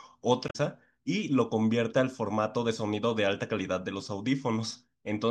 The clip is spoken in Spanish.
otra procesa y lo convierte al formato de sonido de alta calidad de los audífonos. Entonces